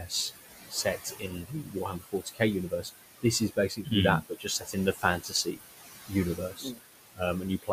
set in the Warhammer 40k universe, this is basically mm. that, but just set in the fantasy universe. Mm um, and you play